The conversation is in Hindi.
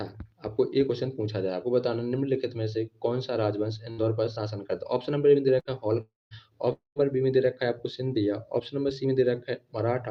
था आपको एक क्वेश्चन पूछा जाए आपको बताना निम्नलिखित में से कौन सा राजवंश इंदौर पर शासन करता है ऑप्शन नंबर ए में दे रखा है होलकर नंबर बी में दे रखा है आपको सिंधिया ऑप्शन नंबर सी में दे रखा है मराठा